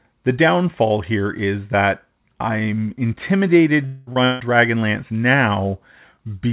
the downfall here is that I'm intimidated run Dragonlance now